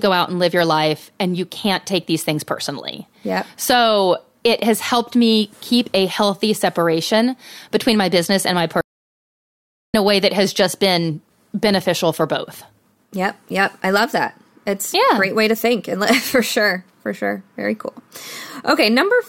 go out and live your life and you can't take these things personally. Yeah. So, it has helped me keep a healthy separation between my business and my personal a way that has just been beneficial for both. Yep, yep. I love that. It's yeah. a great way to think and for sure, for sure. Very cool. Okay, number